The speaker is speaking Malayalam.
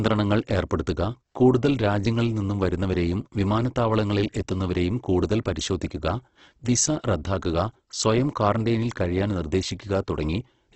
നിയന്ത്രണങ്ങൾ ഏർപ്പെടുത്തുക, കൂടുതൽ രാജ്യങ്ങളിൽ നിന്നും വരുന്നവരെയും വിമാനത്താവളങ്ങളിൽ എത്തുന്നവരെയും കൂടുതൽ പരിശോധിക്കുക, വിസ റദ്ദാക്കുക, സ്വയം ക്വാറന്റൈനിൽ കഴിയാൻ നിർദ്ദേശിക്കുക തുടങ്ങീ